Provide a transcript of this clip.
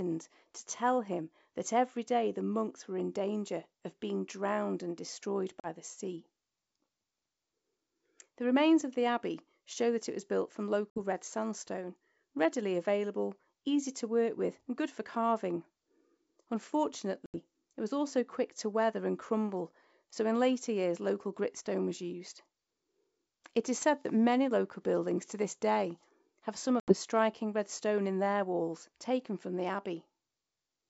to tell him that every day the monks were in danger of being drowned and destroyed by the sea. The remains of the abbey show that it was built from local red sandstone, readily available easy to work with, and good for carving. Unfortunately, it was also quick to weather and crumble, so in later years local gritstone was used. It is said that many local buildings to this day have some of striking red stone in their walls taken from the abbey.